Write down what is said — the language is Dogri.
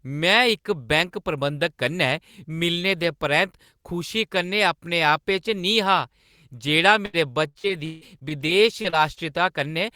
में इक बैंक प्रबंधक कन्नै मिलने दे परैंत्त खुशी कन्नै अपने आपै च निं हा जेह्ड़ा मेरे बच्चे दी बदेशी राश्ट्रीता कन्नै